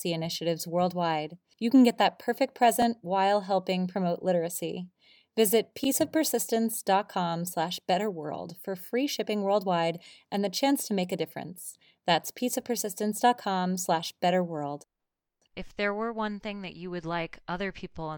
initiatives worldwide you can get that perfect present while helping promote literacy. Visit pieceofpersistence.com slash betterworld for free shipping worldwide and the chance to make a difference. That's pieceofpersistence.com slash betterworld. If there were one thing that you would like other people in